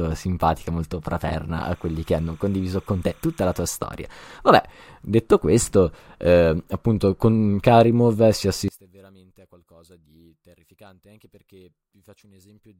simpatica, molto fraterna a quelli che hanno condiviso con te tutta la tua storia. Vabbè, detto questo, eh, appunto con Karimov si assiste veramente a qualcosa di terrificante, anche perché vi faccio un esempio